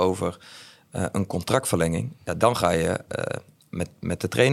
over een contractverlenging... Ja, dan ga je met, met de trainer